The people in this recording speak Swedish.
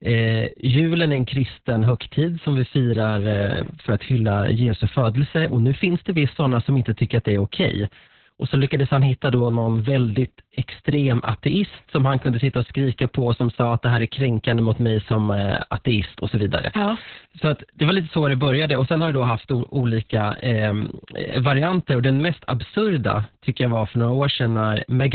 Eh, julen är en kristen högtid som vi firar eh, för att hylla Jesu födelse och nu finns det visst sådana som inte tycker att det är okej. Och så lyckades han hitta då någon väldigt extrem ateist som han kunde sitta och skrika på som sa att det här är kränkande mot mig som eh, ateist och så vidare. Ja. Så att det var lite så det började och sen har det då haft olika ehm, eh, varianter och den mest absurda tycker jag var för några år sedan när Megyn